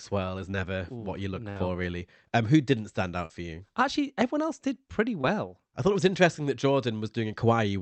swirl is never Ooh, what you look no. for, really. Um, who didn't stand out for you? Actually, everyone else did pretty well. I thought it was interesting that Jordan was doing a kawaii